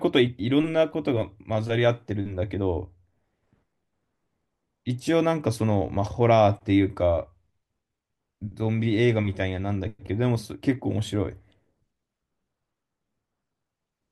ことい、いろんなことが混ざり合ってるんだけど、一応なんかその、まあ、ホラーっていうか、ゾンビ映画みたいななんだけど、でもそ結構面白い。